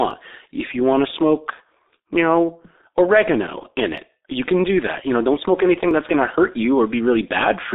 want. If you want to smoke, you know, oregano in it, you can do that. You know, don't smoke anything that's going to hurt you or be really bad for